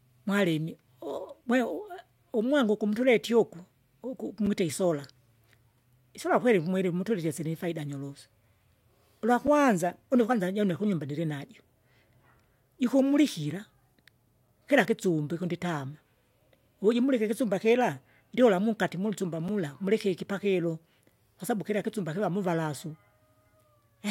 Mwalimi u- mwe ua umwanga ukumtuleti uku, uku mwita isola, isola kweri mweri mutulike silinifaida nyorosu, ulwakwanza, une kwana jone kunyumba ndilinajo. Jikumulikila, kila kitsumbi kunditam, wujimulika ikisumba kira ndiola munkati mutsumba mula, mulikeki pakilo, kwasabu kila kitsumba kiva muvalasu,